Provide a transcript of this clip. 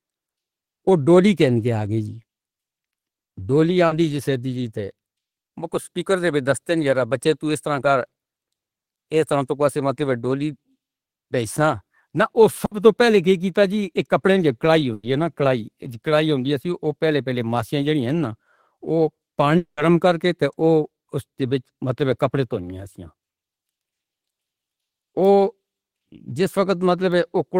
وہ ڈولی کے آگے جی، ڈولی آندھی جی سے سپیکر سے بھی دَستے نہیں، ذرا بچے تو اِس طرح کا۔ نہ، وہ سب تو پہلے کے گیتا جی اک کپڑے نہ کڑائی ہوگی۔ پہلے پہلے وہ پانی گرم کر کے، اوہ مطلب کپڑے تو نہیں